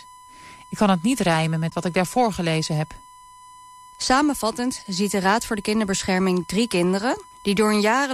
Ik kan het niet rijmen met wat ik daarvoor gelezen heb. Samenvattend ziet de Raad voor de Kinderbescherming drie kinderen die door een jarenlange